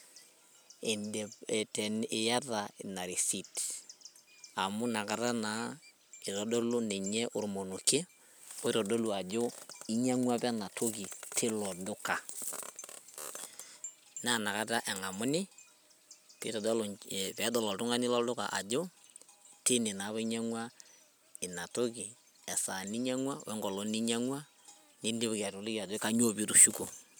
indi tini iyata ina receipt amu inakata naa itodolu ninye ormonokie oitodolu ajo inyiang'ua apa enatoki tilo duka naa inakata eng'amuni pitodolu peedol oltung'ani lolduka ajo teine naa apa inyiang'ua ina toki esaa ninying'ua wenkolong ninyiang'ua nidim atoliki ajo kanyio pitushukuo.